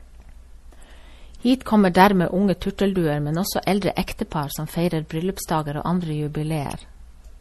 Hit kommer dermed unge turtelduer, men også eldre ektepar som feirer bryllupsdager og andre jubileer.